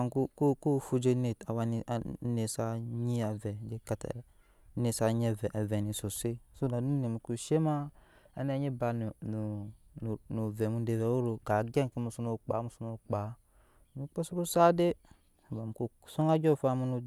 kuku fu je anet saa nyi avɛɛ je katarai net sa nyi avɛɛ ni sosoi zhema mɛɛ nyi bat na aveɛ je mi sana kpaa kpe suku sat nda sari ko sun ondyɔonfan mu noje.